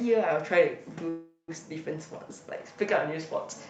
year I'll try to do different sports like pick up a new sports